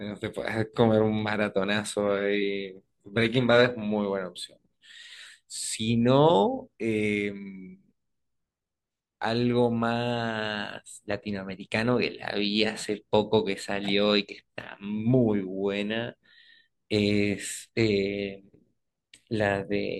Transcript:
Bueno, te puedes comer un maratonazo ahí. Breaking Bad es muy buena opción. Si no, eh, algo más latinoamericano que la vi hace poco que salió y que está muy buena es eh, la de,